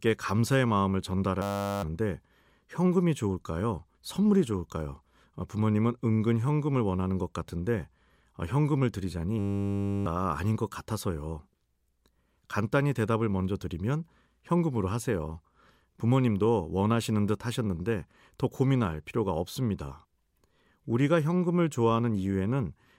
감사의 마음을 전달하려고 하는데 현금이 좋을까요 선물이 좋을까요 아, 부모님은 은근 현금을 원하는 것 같은데 아, 현금을 드리자니 예의가 아닌 것 같아서요. 간단히 대답을 먼저 드리면 현금으로 하세요. 부모님도 원하시는 듯 하셨는데 더 고민할 필요가 없습니다. 우리가 현금을 좋아하는 이유에는